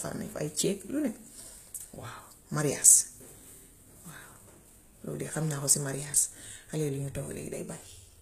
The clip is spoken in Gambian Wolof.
Defar nañu fa ay cii yak yu ne waaw mariyaas. Waaw loolu de xam naa ko si mariyaas. Xale yi yi ñoo togg léegi day bari